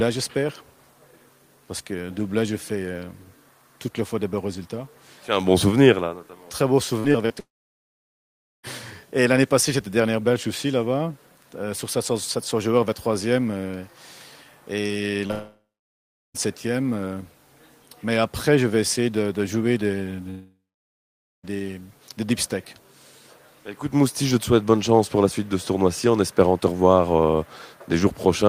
j'espère. Parce que doublage, je fais toutes les fois des beaux résultats. Tu as un bon souvenir là, notamment. Très beau souvenir avec et l'année passée, j'étais dernière belge aussi là-bas. Euh, sur 700, joueurs, 23e. Euh, et l'année 7e. Euh. mais après, je vais essayer de, jouer des, des, des deep stacks. Bah, écoute Mousti, je te souhaite bonne chance pour la suite de ce tournoi-ci en espérant te revoir des jours prochains,